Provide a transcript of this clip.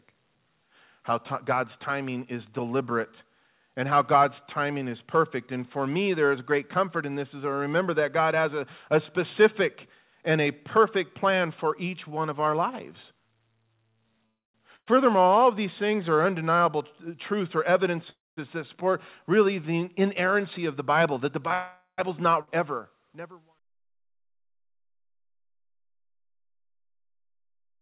how t- God's timing is deliberate and how God's timing is perfect. And for me, there is great comfort in this as I remember that God has a, a specific and a perfect plan for each one of our lives. Furthermore, all of these things are undeniable truth or evidences that support really the inerrancy of the Bible, that the Bible's not ever, never once. Every prophecy it's ever made has always come to